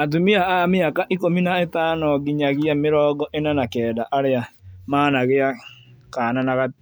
Atumia a mĩaka ikũmi na ĩtano nginyagia mĩrongo ĩna na kenda arĩa managĩa kana na